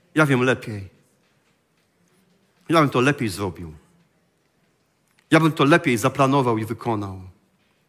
ja wiem lepiej. Ja bym to lepiej zrobił. Ja bym to lepiej zaplanował i wykonał.